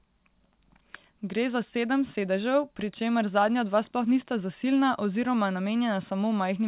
Gre za sedem sedežev, pri čemer zadnja dva sploh nista zasilna oziroma namenjena samo majhnim